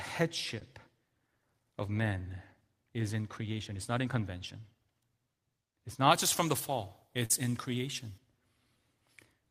headship of men is in creation, it's not in convention. It's not just from the fall, it's in creation.